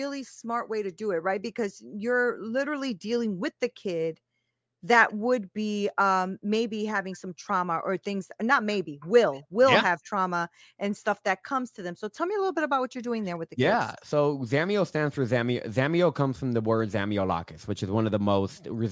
smart way to do it right because you're literally dealing with the kid that would be um maybe having some trauma or things not maybe will will yeah. have trauma and stuff that comes to them so tell me a little bit about what you're doing there with the yeah so zamio stands for zamio zamio comes from the word zamioculcas which is one of the most